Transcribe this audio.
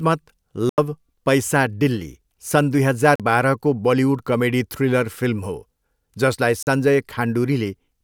love Paisa Dilli सन् दुई हजार बाह्रको बलिउड कमेडी थ्रिलर फिल्म हो जसलाई सञ्जय खान्डुरीले